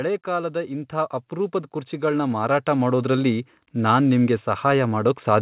ಹಳೇ ಕಾಲದ ಇಂಥ ಅಪ್ರೂಪದ್ ಕುರ್ಚಿಗಳ್ನ ಮಾರಾಟ ಮಾಡೋದ್ರಲ್ಲಿ ನಾನ್ ನಿಮ್ಗೆ ಸಹಾಯ ಮಾಡೋಕ್ ಸಾಧ್ಯವಿಲ್ಲ.